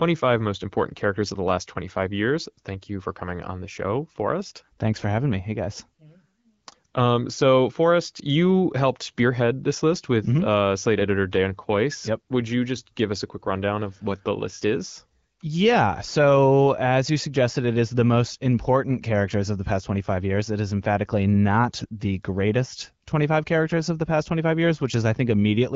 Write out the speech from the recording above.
25 most important characters of the last 25 years. Thank you for coming on the show, Forrest. Thanks for having me. Hey, guys. Um, so, Forrest, you helped spearhead this list with mm-hmm. uh, Slate editor Dan Kois. Yep. Would you just give us a quick rundown of what the list is? Yeah. So, as you suggested, it is the most important characters of the past 25 years. It is emphatically not the greatest 25 characters of the past 25 years, which is, I think, immediately